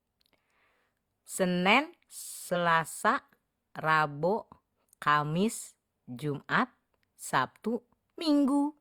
Senen, selasa, rabu, kamis. Jumat, sabtu, minggu